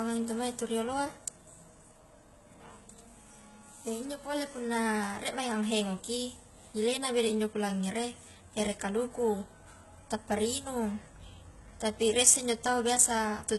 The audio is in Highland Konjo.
nakuangangi tu mae tau rioloa, injo pole punna rie mae anghengoki ilena bede injo kulangere ere kaluku tappa ri inung, tapi rie isse njo tau biasa to